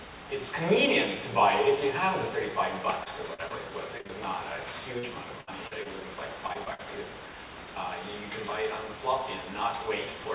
it's convenient to buy it if you have the 35 bucks or whatever it was. It was not a huge amount of money, but it wasn't like five bucks either byte on the floppy and not wait for